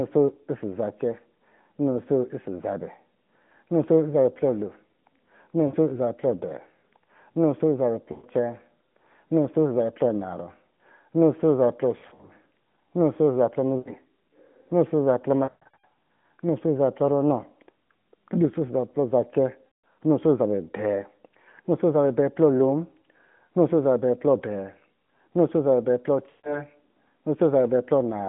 asoo ɔsɔ̄ muta, runo asoo ɔsɔ̄ runɔ, runo asoo ɔsɔ̄ zacɛ, runo asoo ɔsɔ̄ zabɛ, runo asoo ɔsɔ̄ zabɛ plɔ lo, runo asoo ɔsɔ̄ zabɛ plɔ abɛɛ, runo asoo ɔsɔ̄ zabɛ plɔ acɛɛ, runo asoo ɔsɔ̄ zabɛ plɔ anarɔ, runo asoo ɔsɔ̄ zabɛ plɔ asoo, runo asoo ɔsɔ̄ zabɛ plɔ mizi, runo asoo ɔsɔ̄ zabɛ plɔ muta, runo asoo ɔsɔ̄ zabɛ plɔ runɔ, runo asoo ɔsɔ̄ zabɛ plɔ zacɛ, runo asoo ɔsɔ̄ zabɛ abɛɛ, runo asoo ɔsɔ̄ zabɛ abɛɛ plɔ lo, runo asoo ɔsɔ̄ zabɛ abɛɛ plɔ abɛɛ, runo asoo ɔsɔ̄ zabɛ abɛɛ plɔ acɛɛ, runo asoo ɔsɔ̄ zabɛ abɛɛ plɔ narɔ